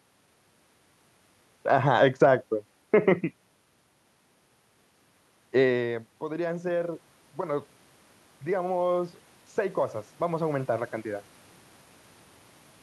Ajá, exacto. Eh, podrían ser, bueno, digamos, seis cosas. Vamos a aumentar la cantidad.